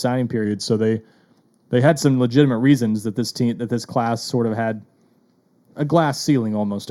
signing period. So they they had some legitimate reasons that this team that this class sort of had a glass ceiling almost